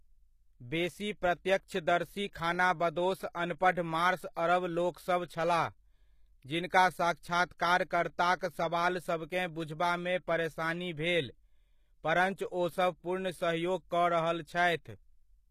बेसी प्रत्यक्षदर्शी खानाबदोश अनपढ़ मार्श अरब लोकसभ छलाह, जिनका साक्षात्कारकर्ताक सबालसभकेँ बुझबामे परेसानी भेल परञ्च ओसभ पूर्ण सहयोग कऽ रहल छथि।